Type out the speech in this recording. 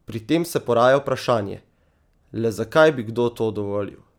Pri tem se poraja vprašanje, le zakaj bi kdo to dovolil?